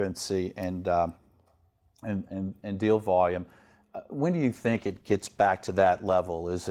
occupancy and, um, and, and, and, deal volume, uh, when do you think it gets back to that level? Is